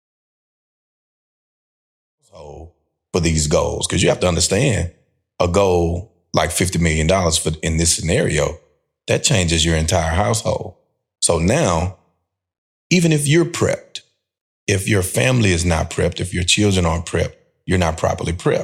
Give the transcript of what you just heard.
yourself, your family, your environment, your household for these goals. Because you have to understand a goal like $50 million for in this scenario, that changes your entire household. So now even if you're prepped, if your family is not prepped, if your children aren't prepped, you're not properly prepped.